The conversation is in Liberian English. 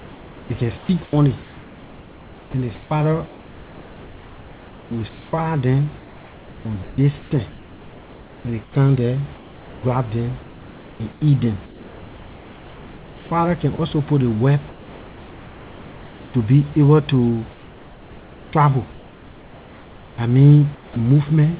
they can stick on it then ley spider will spy them from distance and it come there grab them and eat them. Spy can also put ley web to be able to travel I mean movement